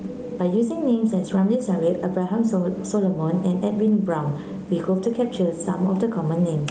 by using names such as Ramli Sarip Abraham so Solomon and Edwin Brown we hope to capture some of the common names